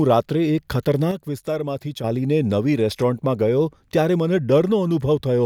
રાત્રે એક ખતરનાક વિસ્તારમાંથી ચાલીને નવી રેસ્ટોરન્ટમાં ગયો ત્યારે મને ડરનો અનુભવ થયો